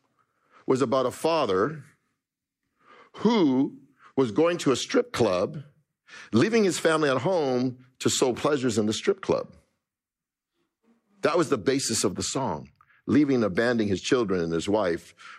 was about a father who was going to a strip club, leaving his family at home to sow pleasures in the strip club. That was the basis of the song, leaving and abandoning his children and his wife